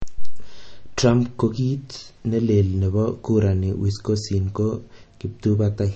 Trump:Kokiit nelel nebo kurani Wisconsin ko kiptubatai.